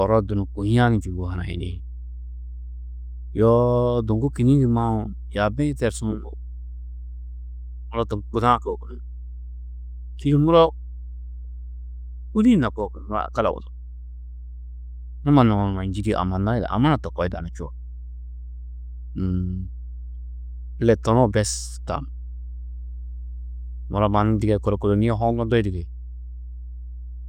orro di dunuũ kohiadu njûwo hanayini, yoo duŋgu kînnimmi mau yaabi-ĩ tersuũ, muro duŋgu guda-ã koo gunú, čîidi muro kûdi-ĩ na koo gunú, muro aŋgala wudu, numa numoo mannu njîdi, amanno, amana to koo yidanú čuo. Uũ, ille tunuũ bes tam, muro mannu dige kolokolonîe hokndindi dige,